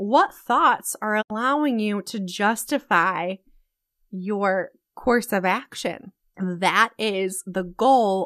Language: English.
What thoughts are allowing you to justify your course of action? That is the goal